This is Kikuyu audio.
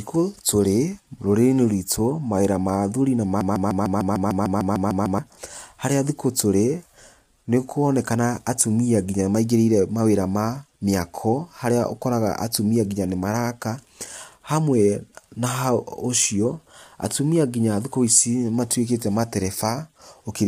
Thikũ tũrĩ rũrĩrĩ - inĩ rwitũ mawĩra ma athuri na ma harĩa thikũ tũrĩ, nĩ kũronekana atumia ngina nĩ maingĩrĩire mawĩra ma mĩako, harĩa ũkoraga atumia ngina nĩ maraka, hamwe na hau ũcio atumia ngina thikũ ici nĩ matwĩkĩte matereba,